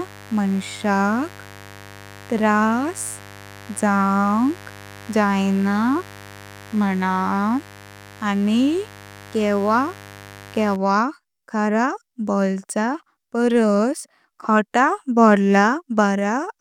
मनशाक त्रास जावक जायना म्हूणों आनी केव्हा केव्हा खरा बोलचा परस खोटा बोल्ला बरा